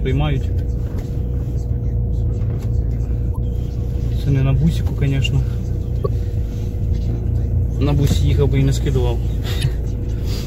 приймають. Це не на бусику, звісно. На бусі їхав би і не скидував.